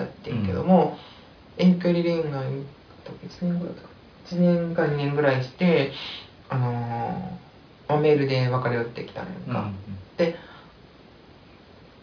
ってんけども、うん、遠距離恋愛1年ぐらい1年か2年ぐらいしてあのー、メールで別れよってきたのか、うん